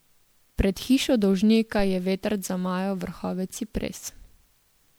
Pred hišo dolžnika je vetrc zamajal vrhove cipres.